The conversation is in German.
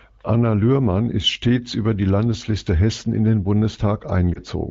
Anna Lührmann ist stets über die Landesliste Hessen in den Bundestag eingezogen.